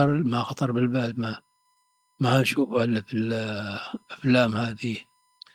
ماخطر بالبال ما شوفه الا في الافلام،